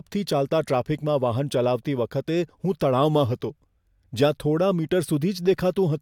ઝડપથી ચાલતા ટ્રાફિકમાં વાહન ચલાવતી વખતે હું તણાવમાં હતો, જ્યાં થોડા મીટર સુધી જ દેખાતું હતું.